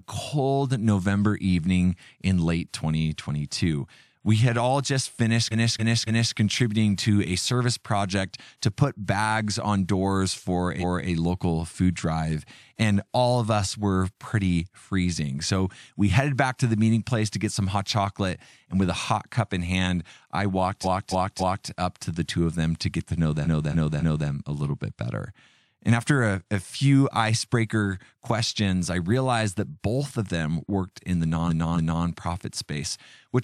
cold November evening in late 2022. We had all just finished contributing to a service project to put bags on doors for a local food drive, and all of us were pretty freezing. So we headed back to the meeting place to get some hot chocolate, and with a hot cup in hand, I walked up to the two of them to get to know them a little bit better. And after a, a, few icebreaker questions, I realized that both of them worked in the nonprofit space, which